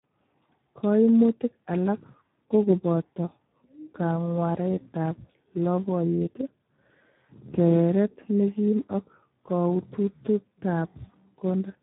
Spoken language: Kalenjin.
Koimutik alak kokoboto kang'waretab loboyet, kereret nekim ak koutututab konda.